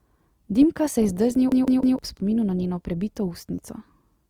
Dimka se je zdrznil ob spominu na njeno prebito ustnico.